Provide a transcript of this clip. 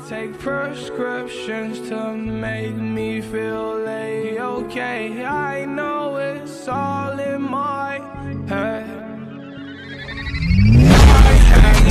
take prescriptions to make me feel a okay. I know.